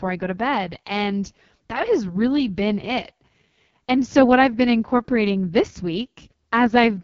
I go to bed. And that has really been it. And so, what I've been incorporating this week as I've